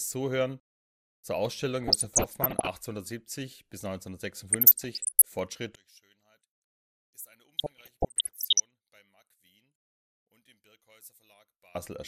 fürs Zuhören. Zur Ausstellung Josef Hoffmann 1870 bis 1956 Fortschritt durch Schönheit ist eine umfangreiche Publikation bei Mack Wien und im Birkhäuser Verlag Basel